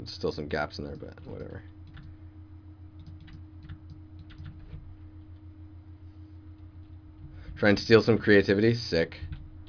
still some gaps in there, but whatever. Try and steal some creativity. Sick.